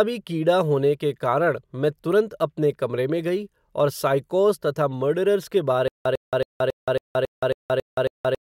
कीड़ा होने के कारण, मैं तुरन्त अपने कमरे में गई, और साइकोज़ तथा मर्डरर्स के बारे